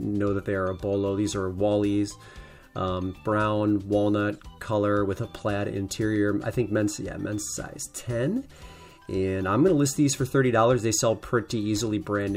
know that they are a bolo these are Wallys um, brown walnut color with a plaid interior. I think men's, yeah, men's size 10. And I'm going to list these for $30. They sell pretty easily brand